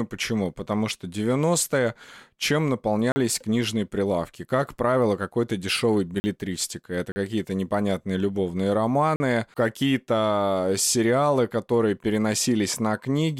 почему. Потому что 90-е чем наполнялись книжные прилавки? Как правило, какой-то дешевой билетристикой. Это какие-то непонятные любовные романы, какие-то сериалы, которые переносились на книги.